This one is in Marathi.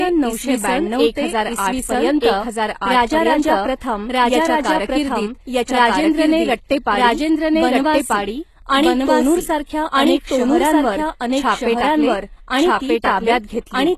सन नऊशे ब्याण्णऊ ते इसवी सन एक हजार आठ पर्यंत राजाराजा प्रथम याच्या कारकिर्दीत, राजेंद्रने रट्टेपाडी, बनवासी आणि तोनूर सारख्या अनेक शहरांवर छापे टाकले आणि ती ताब्यात घेतली.